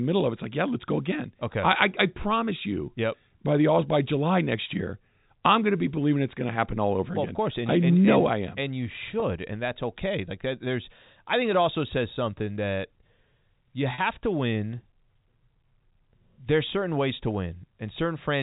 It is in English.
middle of it's like, yeah, let's go again. Okay. I I, I promise you. Yep. By the alls by July next year, I'm going to be believing it's going to happen all over well, again. Of course, and, I and, know and, I am, and you should, and that's okay. Like that, there's. I think it also says something that you have to win. There's certain ways to win, and certain